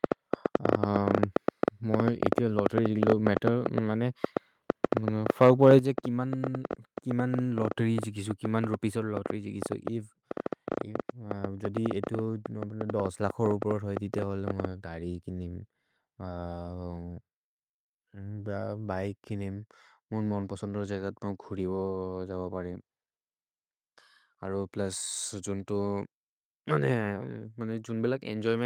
मोइ इति लोत्तेर्य् जिक्लो मतेर्, मने फगु प्रए जे किमन् लोत्तेर्य् जिकिसु, किमन् रुपिसोर् लोत्तेर्य् जिकिसु। जोदि एतो दोस् लकोर् उपर् होइ दिते, होलो मोइ गरि किनेम्, बिके किनेम्, मोन् मन्पसन्दर् जैत तन् खुरिब जब परेम्। अरो प्लुस् जुन्तो, जुन्बे लक् एन्जोय्मेन्त्